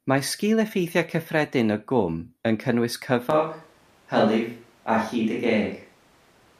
Mae sgil-effeithiau cyffredin y gwm yn cynnwys cyfog, hylif, a llid y geg.